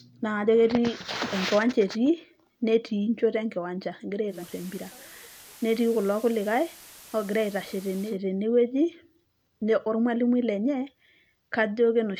na kajo ketii, enkiwanja etii, netii enchoto enkiwanja, egira aitashe aing'or empira. Netii kulo kulikae, ogira aitashe tenewueji ormalimui lenye, kajo kenoshi